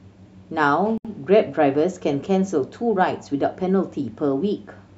now Grab drivers can cancel two rides without penalty per week